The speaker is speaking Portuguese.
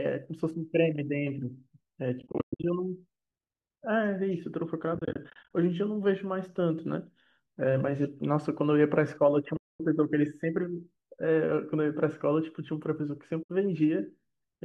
é como se fosse um creme dentro. É, tipo, hoje em dia eu não. É, é isso, trufa caseira. Hoje em dia eu não vejo mais tanto, né? É, mas, nossa, quando eu ia pra escola, tinha professor que ele sempre. é, quando eu ia pra escola, tipo, tinha um professor que sempre vendia.